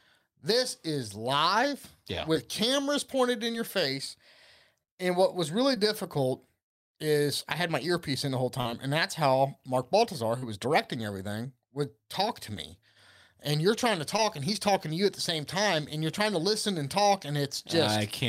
This is live yeah. with cameras pointed in your face. And what was really difficult is I had my earpiece in the whole time, and that's how Mark Baltazar, who was directing everything, would talk to me. And you're trying to talk, and he's talking to you at the same time, and you're trying to listen and talk, and it's just I can't